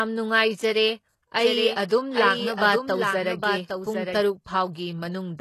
ꯅꯨꯡꯉꯥꯏꯖꯔꯦ, ꯑꯩ ꯑꯗꯨꯝ ꯂꯥꯛꯅꯕ ꯇꯧꯖꯔꯒꯦ ꯄꯨꯡ ꯇꯔꯨꯛꯐꯥꯎꯒꯤ ꯃꯅꯨꯡꯗ꯫